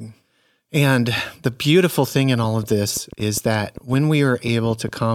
And the beautiful thing in all of this is that when we are able to come